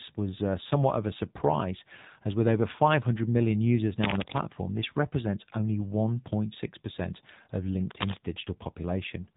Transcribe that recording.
was uh, somewhat of a surprise, as with over 500 million users now on the platform, this represents only 1.6% of LinkedIn's digital population.